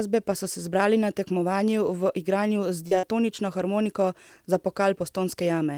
glasbe pa so se zbrali na tekmovanju v igranju z diatonično harmoniko za pokal Postojnske jame.